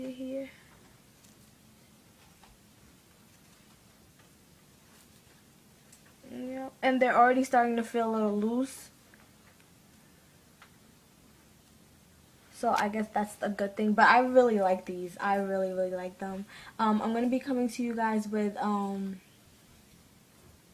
here yep and they're already starting to feel a little loose So I guess that's a good thing. But I really like these. I really, really like them. Um, I'm going to be coming to you guys with um,